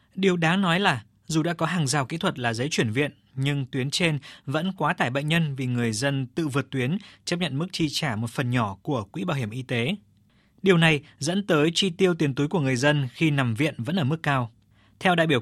Điều đáng nói là dù đã có hàng rào kỹ thuật là giấy chuyển viện, nhưng tuyến trên vẫn quá tải bệnh nhân vì người dân tự vượt tuyến chấp nhận mức chi trả một phần nhỏ của quỹ bảo hiểm y tế. Điều này dẫn tới chi tiêu tiền túi của người dân khi nằm viện vẫn ở mức cao. Theo đại biểu